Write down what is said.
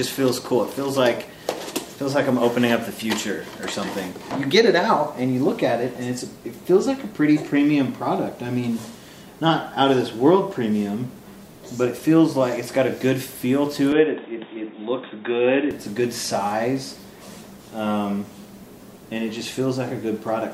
just feels cool. It feels like, feels like I'm opening up the future or something. You get it out and you look at it and it's it feels like a pretty premium product. I mean, not out of this world premium, but it feels like it's got a good feel to it. It, it, it looks good. It's a good size. Um, and it just feels like a good product.